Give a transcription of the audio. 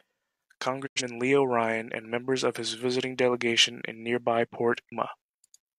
Congressman Leo Ryan and members of his visiting delegation in nearby Port Kaituma.